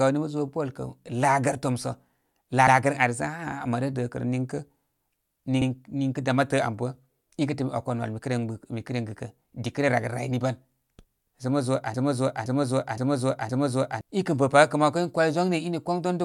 gawni mə zo ball kə' laagər tomsə. Laagər ən ari sə hahaha mə re dəkə rə. Niŋkə, niŋ-niŋkə dam atə'ə' am bə' i kə' təə ən mi 'wakə 'wan nwal mi kə ren gbɨkə mi kə ren gɨkə dikə ryə ragəl ray ni ban sə mo zo ani. i kən bə' paga kə' ma 'wakə in kwai zwagne ine kwaŋdogdoŋ